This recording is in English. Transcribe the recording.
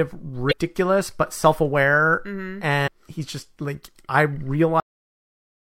of ridiculous but self-aware mm-hmm. and he's just like i realize